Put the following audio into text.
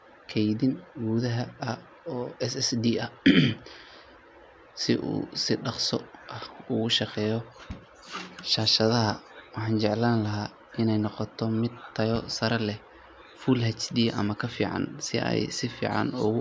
kaydin gudaha ah oo SSD ah si uu si dhaqso ah ugu shaqeeyo. Shaashadda waxaan jeclahay in ay noqoto mid tayo sare leh, Full HD ama ka fiican, si aan si fiican ugu